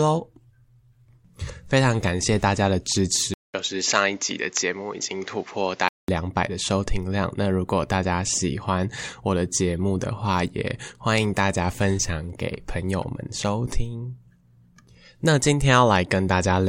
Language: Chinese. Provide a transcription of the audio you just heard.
喽。非常感谢大家的支持，就是上一集的节目已经突破大约两百的收听量。那如果大家喜欢我的节目的话，也欢迎大家分享给朋友们收听。那今天要来跟大家